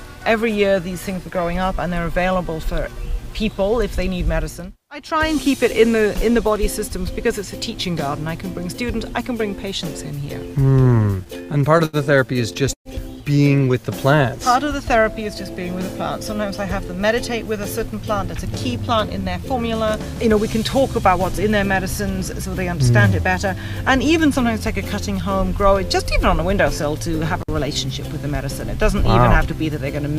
Every year these things are growing up and they're available for people if they need medicine. I try and keep it in the in the body systems because it's a teaching garden. I can bring students, I can bring patients in here. Mm. And part of the therapy is just being with the plants. Part of the therapy is just being with the plants. Sometimes I have them meditate with a certain plant that's a key plant in their formula. You know, we can talk about what's in their medicines so they understand mm. it better. And even sometimes take a cutting home, grow it, just even on a windowsill to have relationship with the medicine. It doesn't wow. even have to be that they're going to